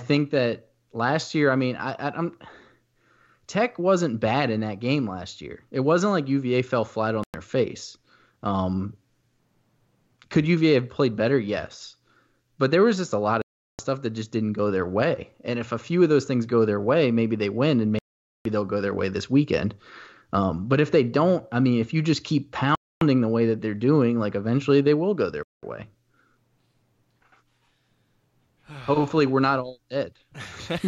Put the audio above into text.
think that last year, I mean, I, I I'm. Tech wasn't bad in that game last year. It wasn't like UVA fell flat on their face. Um, could UVA have played better? Yes. But there was just a lot of stuff that just didn't go their way. And if a few of those things go their way, maybe they win and maybe they'll go their way this weekend. Um, but if they don't, I mean, if you just keep pounding the way that they're doing, like eventually they will go their way. Hopefully, we're not all dead.